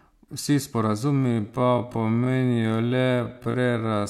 Vsi sporazumi pa pomenijo le